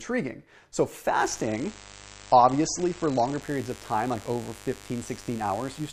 intriguing. So fasting Obviously, for longer periods of time, like over 15, 16 hours, you